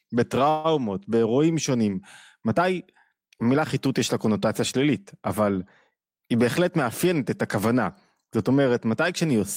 בטראומות, באירועים שונים. מתי, המילה חיטוט יש לה קונוטציה שלילית, אבל היא בהחלט מאפיינת את הכוונה. זאת אומרת, מתי כשאני